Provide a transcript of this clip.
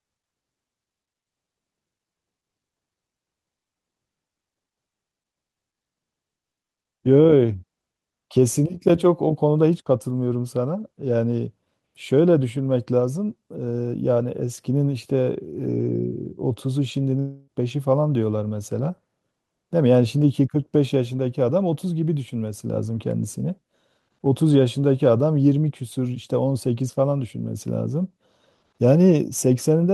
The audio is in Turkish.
Yo Kesinlikle çok o konuda hiç katılmıyorum sana. Yani şöyle düşünmek lazım. Ee, yani eskinin işte e, 30'u şimdinin 45'i falan diyorlar mesela. Değil mi? Yani şimdiki 45 yaşındaki adam 30 gibi düşünmesi lazım kendisini. 30 yaşındaki adam 20 küsür işte 18 falan düşünmesi lazım. Yani 80'inden